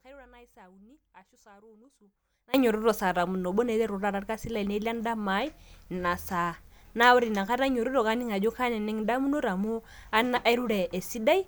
nainyiototo saa tomon oobo, naiteru taa irkasin le dama ai ina saaa, naa ore inakata ainyiotot, kaning' ajo, kaaneneng' idamunot amu, airure esidai,